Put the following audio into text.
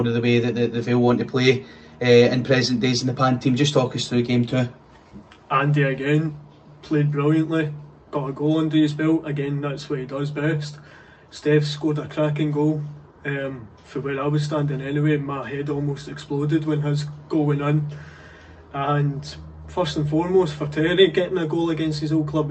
of the way that, that the want to play uh, in present days in the Pan team. Just talk us through game two. Andy again played brilliantly, got a goal under his belt. Again, that's what he does best. Steph scored a cracking goal. Um, from where I was standing anyway, my head almost exploded when his goal went in. And first and foremost for Terry getting a goal against his old club